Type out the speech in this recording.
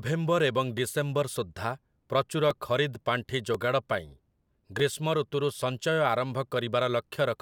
November ଏବଂ December ସୁଦ୍ଧା ପ୍ରଚୁର ଖରିଦ ପାଣ୍ଠି ଯୋଗାଡ଼ ପାଇଁ ଗ୍ରୀଷ୍ମଋତୁରୁ ସଞ୍ଚୟ ଆରମ୍ଭ କରିବାର ଲକ୍ଷ୍ୟ